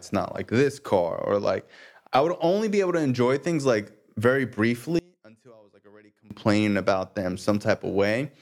it's not like this car or like I would only be able to enjoy things like very briefly until I was like already complaining about them some type of way.